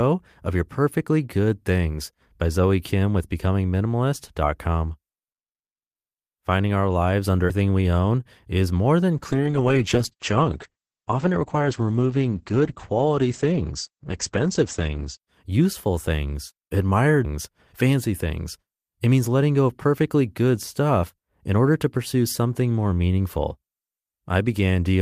Go of Your Perfectly Good Things by Zoe Kim with BecomingMinimalist.com. Finding our lives under everything we own is more than clearing away just junk. Often it requires removing good quality things, expensive things, useful things, admired things, fancy things. It means letting go of perfectly good stuff in order to pursue something more meaningful. I began de